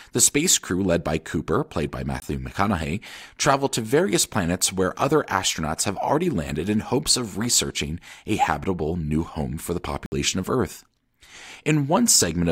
The space crew, led by Cooper, played by Matthew McConaughey, travel to various planets where other astronauts have already landed in hopes of researching a habitable new home for the population of Earth. In one segment